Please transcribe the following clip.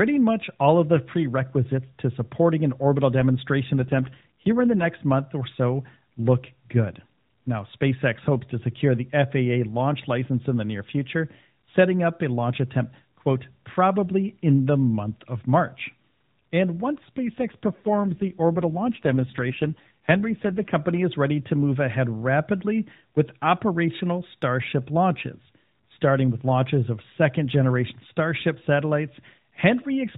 pretty much all of the prerequisites to supporting an orbital demonstration attempt here in the next month or so look good. Now, SpaceX hopes to secure the FAA launch license in the near future, setting up a launch attempt, quote, probably in the month of March. And once SpaceX performs the orbital launch demonstration, Henry said the company is ready to move ahead rapidly with operational Starship launches, starting with launches of second generation Starship satellites Henry